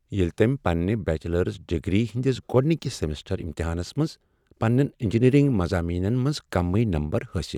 ییٚلہ تٔمۍ پنٛنہ بیچلر ڈگری ہٕنٛدس گۄڈنکس سمسٹر امتحانس منٛز پنٛنین انجینیرنگ مضٲمینن منٛز کمٕے نمبر حٲصل